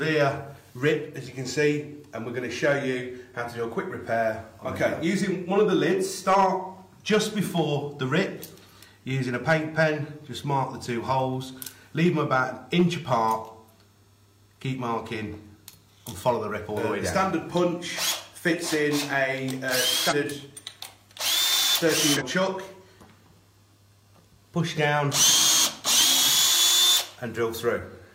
severe rib, as you can see, and we're going to show you how to do a quick repair. Okay, using one of the lids, start just before the rip, using a paint pen, just mark the two holes, leave them about an inch apart, keep marking, and follow the rip all the, the way down. Standard punch fits in a uh, standard 13mm chuck, push down, and drill through.